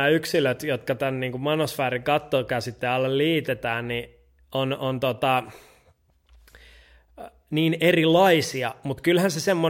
yksilöt, jotka tämän niin manosfäärin kattokäsitteen alle liitetään, niin on, on tota, äh, niin erilaisia, mutta kyllähän se semmoinen